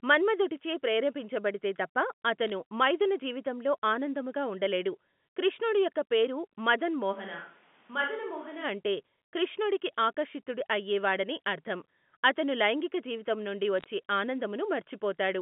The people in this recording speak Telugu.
మన్మధుడిచే ప్రేరేపించబడితే తప్ప అతను మైథున జీవితములో ఆనందముగా ఉండలేడు, కృష్ణడు యొక్క పేరు మదన్ మోహన, మదన మోహన అంటే కృష్ణుడికి ఆకర్షితుడు అయ్యేవాడని అర్థం. అతను లైంగిక జీవితం నుండి వచ్చే ఆనందమును మర్చిపోతాడు.